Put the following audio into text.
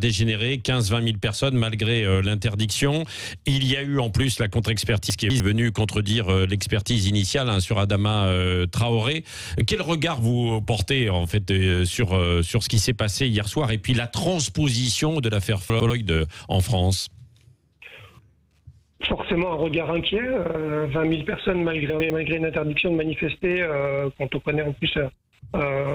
dégénéré. 15-20 000 personnes, malgré euh, l'interdiction. Il y a eu en plus la contre-expertise qui est venue contredire euh, l'expertise initiale hein, sur Adama euh, Traoré. Quel regard vous portez en fait sur, sur ce qui s'est passé hier soir et puis la transposition de l'affaire Floyd en France Forcément un regard inquiet. 20 000 personnes malgré, malgré une interdiction de manifester, quand on connaît en plus euh,